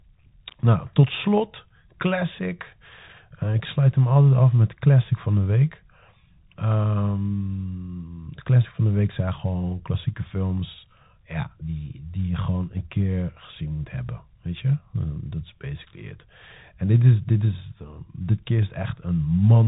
Nou, tot slot classic. Eh, ik sluit hem altijd af met de classic van de week. Ehm, de classic van de week zijn gewoon klassieke films ja, die, die je gewoon een keer gezien moet hebben. Weet je? Ehm, dat is basically it. En dit is, dit is, eh, dit keer is echt een mannelijke